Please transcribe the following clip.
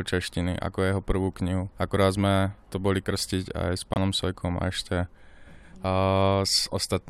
češtiny jako jeho prvú knihu. Akorát jsme to boli krstiť aj s panom Sojkom a ještě a s ostatnými